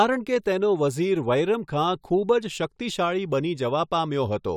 કારણ કે તેનો વઝીર વૈરમખાં ખુબ જ શકિતશાળી બની જવા પામ્યો હતો.